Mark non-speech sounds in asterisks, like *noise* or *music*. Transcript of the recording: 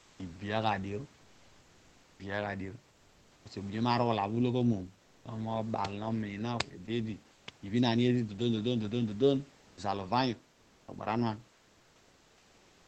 ibia gha dio ibia gha dio bkos ebuyom aruula obho uloghor obho, nobel nomiia *noise* egh ede eedi ibhin ani eedi don, don, don, don izal uvanyu nogbaranuan